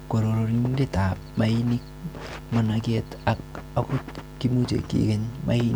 Kororonindab maainik, managet ak angot kimuche kikeny mainik.